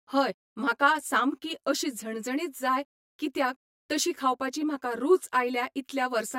हय म्हाका सामकी अशी झणझणीत जाय कित्याक तशी खावपाची म्हाका रूच आयला इतल्या वर्सांनी